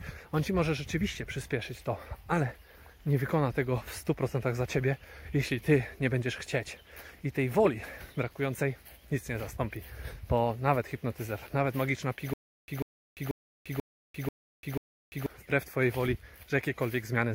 on Ci może rzeczywiście przyspieszyć to, ale nie wykona tego w 100% za Ciebie, jeśli Ty nie będziesz chcieć. I tej woli brakującej nic nie zastąpi, bo nawet hipnotyzer, nawet magiczna pigułka, wbrew Twojej woli, że jakiekolwiek zmiany